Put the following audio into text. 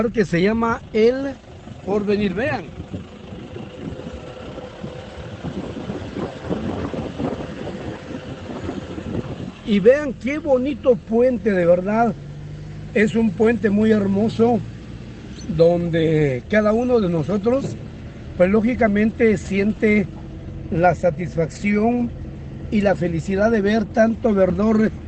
que se llama El Porvenir. Vean. Y vean qué bonito puente, de verdad. Es un puente muy hermoso donde cada uno de nosotros, pues lógicamente siente la satisfacción y la felicidad de ver tanto verdor